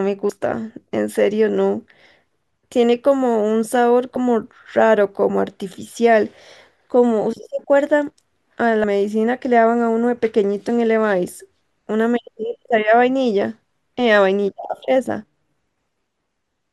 me gusta. En serio, no. Tiene como un sabor como raro, como artificial. Como, ¿usted se acuerda a la medicina que le daban a uno de pequeñito en el Evice? Una medicina que sabía a vainilla. Eh, a vainilla, a fresa.